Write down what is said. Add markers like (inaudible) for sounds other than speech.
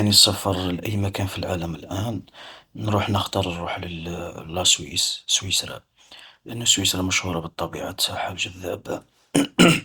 السفر لأي مكان في العالم الآن، نروح نختار نروح (hesitation) ل-لا سويس، سويسرا. لأن سويسرا مشهورة بالطبيعة تاعها الجذابة،